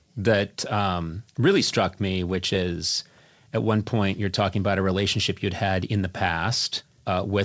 that um, really struck me, which is at one point you're talking about a relationship you'd had in the past uh, with